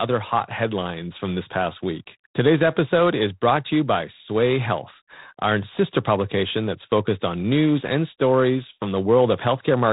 other hot headlines from this past week. Today's episode is brought to you by Swaay Health, our sister publication that's focused on news and stories from the world of healthcare